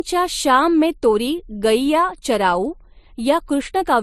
श्याम में तोरी गइयॉं चराऊॅं या कृष्णकाव्याच्या